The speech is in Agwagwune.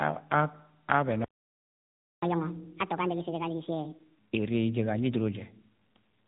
abẹnẹ ọyọngọ ato gange jẹ ga ise Erei gang jẹ yi idoro jẹ